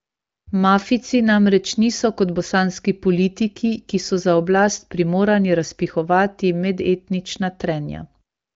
Mafijci namreč niso kot bosanski politiki, ki so za oblast primorani razpihovati medetnična trenja.